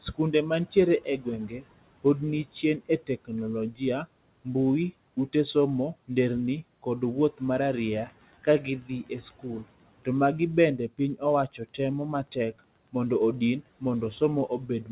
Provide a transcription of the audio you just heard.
Skunde man tiere e gwenge, pod ni chien e teknolojia, mbui, ute somo, nderni, kod wuoth mar arieya ka gidhi e skul. To magi bende piny owacho temo matek, mondo odin, mondo somo obed